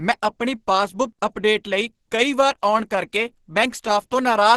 ਮੈਂ ਆਪਣੀ passbook update ਲਈ ਕਈ ਵਾਰ ਆਉਣ ਕਰਕੇ ਬੈਂਕ ਸਟਾਫ਼ ਤੋਂ ਨਾਰਾਜ਼